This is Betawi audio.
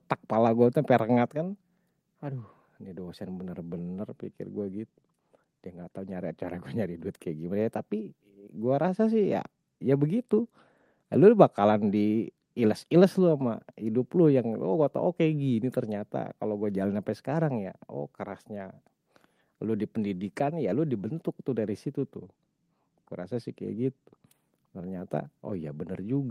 kepala gue, sampai rengat kan, aduh ini dosen bener-bener, pikir gue gitu. Dia gak tahu cara gue cari duit kayak gimane, tapi gue rasa sih ya begitu. Ya lu bakalan di iles iles lu sama hidup lu yang, oh gue tau kayak gini ternyata, kalau gue jalanin sampai sekarang ya, oh kerasnya. Lu dipendidikan, ya lu dibentuk tuh dari situ tuh, gue rasa sih kayak gitu, ternyata, oh iya bener juga